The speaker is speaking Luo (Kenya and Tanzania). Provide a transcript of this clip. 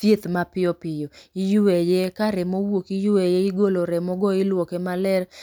thieth mapiyo piyo. iyueye, karemo owuok iyueye,. Igolo remogo iluoke maler,